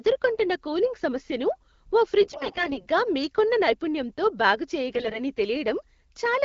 ఎదుర్కొంటున్న కూలింగ్ సమస్యను, ఓ ఫ్రిజ్ మెకానిక్గా మీకున్న నైపుణ్యంతో బాగుచేయగలరని తెలియడం చాలా